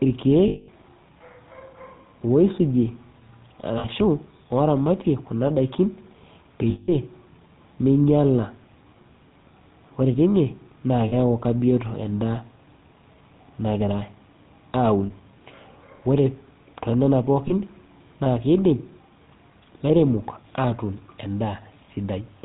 irkeek oisujie arashu oramatie kuna daikin peyie meinyiala ore teine naa keeku kabioto endaa nagirae aun ore tonena pookin naa kiidim lairemok atuun endaa sidai